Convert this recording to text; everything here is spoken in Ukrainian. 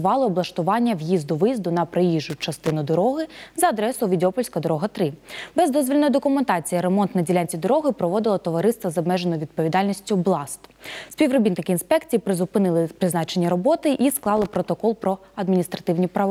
облаштування в'їзду-виїзду на проїжджу частину дороги за адресою Овідіопольська дорога 3. Без дозвільної документації ремонт на ділянці дороги проводило товариство з обмеженою відповідальністю Бласт. Співробітники інспекції призупинили призначення роботи і склали протокол про адміністративні